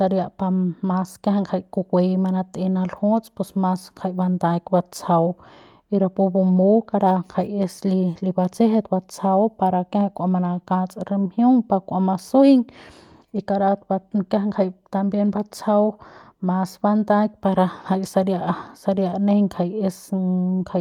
saria pa mas jai rikiung jai kukuei manatei naljuts pus mas jai bandaik batsjau y rapu bamu kara ngjai es li li batsjet batsjau para kiajai kua manakats re mjiung pa kua masuejeiñ y karat ba kiajai ngjai también batsjau mas bandaik para jai saria saria nejeiñ jai es ngjai